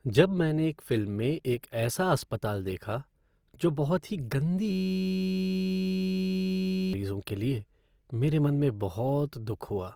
जब मैंने एक फ़िल्म में एक ऐसा अस्पताल देखा जो बहुत ही गंदी मरीजों के लिए मेरे मन में बहुत दुख हुआ।